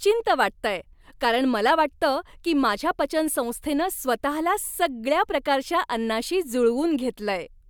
निश्चिंत वाटतंय, कारण मला वाटतं की माझ्या पचनसंस्थेनं स्वतःला सगळ्या प्रकारच्या अन्नाशी जुळवून घेतलंय.